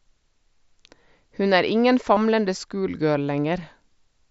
Hun er ingen famlende schoolgirl lenger.